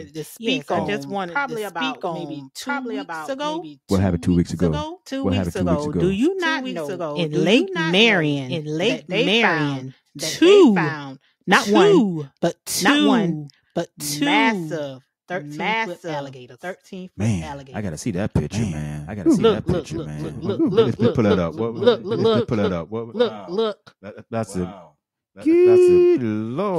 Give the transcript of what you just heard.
Yes, I oh. just wanted to speak on probably about maybe two weeks ago. What happened two weeks ago? Two weeks ago. Do you not know in Lake Marion that they found two, not one, but two massive 13 foot alligators? Man, I gotta see that picture, man. Look, look, look, look, look, look, Let's look. Pull that up. What, look, look. Wow, that, that's a